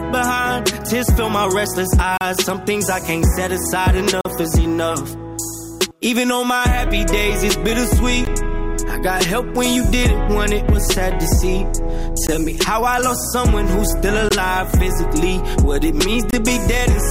behind. Tears fill my restless eyes. Some things I can't set aside, enough is enough. Even on my happy days, it's bittersweet got help when you didn't want it, was sad to see. Tell me how I lost someone who's still alive physically. What it means to be dead